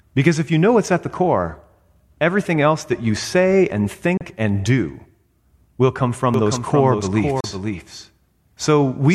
Because if you know what's at the core, everything else that you say and think and do will come from those core beliefs. So we